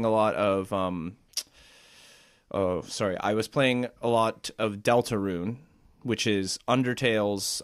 a lot of um oh sorry, I was playing a lot of Deltarune, which is Undertale's